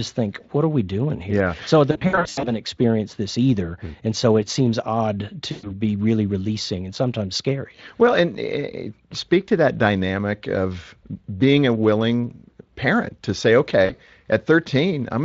just think, what are we doing here? Yeah. So the parents haven't experienced this either. Hmm. And so it seems odd to be really releasing and sometimes scary. Well, and uh, speak to that dynamic of being a willing parent to say, okay, at 13, I'm